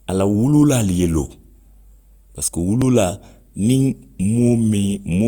a la wuluulaalu ye loo. parisiko wuluulaa, niŋ moo mee, moo